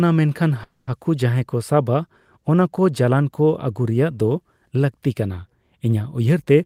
ᱢᱮᱱᱠᱷᱟᱱ ᱦᱟᱠᱩ ᱡᱟᱦᱟᱸᱭ ᱠᱚ ᱥᱟᱵᱟ ᱚᱱᱟᱠᱚ ᱡᱟᱞᱟᱱᱠᱚ ᱟᱹᱜᱩᱨᱮᱭᱟᱜ ᱫᱚ ᱞᱟᱹᱠᱛᱤ ᱠᱟᱱᱟ ᱤᱧᱟᱹᱜ ᱩᱭᱦᱟᱹᱨ ᱛᱮ